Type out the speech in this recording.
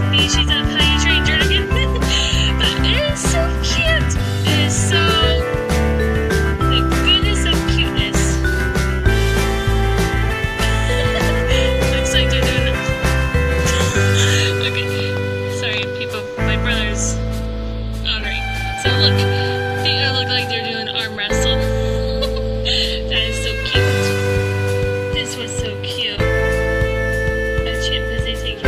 guys. Alright, so look.